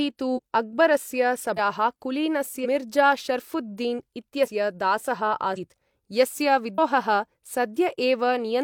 तु अक्बरस्य सभायाः कुलीनस्य मिर्जा शर्ऴुद्दीन् इत्यस्य दासः आसीत्, यस्य विद्रोहः सद्य एव